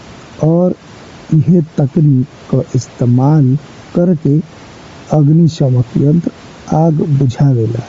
और एहे तकनीक का इस्तेमाल करके अग्निशामक यंत्र आग बुझावे ला